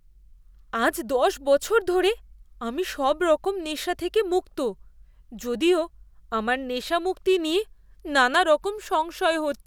আজ দশ বছর ধরে আমি সবরকম নেশা থেকে মুক্ত, যদিও আমার নেশামুক্তি নিয়ে নানারকম সংশয় হচ্ছে।